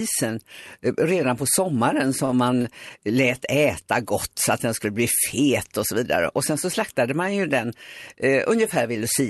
eh, redan på sommaren som man lät äta gott så att den skulle bli fet och så vidare. Och sen så slaktade man ju den eh, ungefär vid Lucia.